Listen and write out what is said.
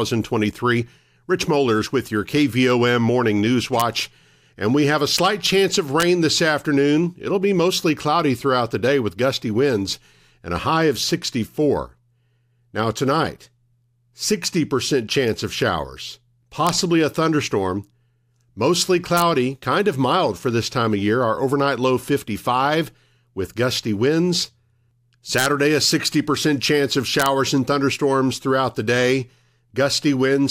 2023. Rich Mollers with your KVOM Morning News Watch. And we have a slight chance of rain this afternoon. It'll be mostly cloudy throughout the day with gusty winds and a high of 64. Now, tonight, 60% chance of showers, possibly a thunderstorm Mostly cloudy, kind of mild for this time of year, our overnight low 55 with gusty winds. Saturday, a 60% chance of showers and thunderstorms throughout the day, gusty winds,